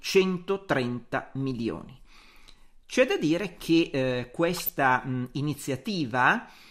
130 milioni. C'è da dire che eh, questa mh, iniziativa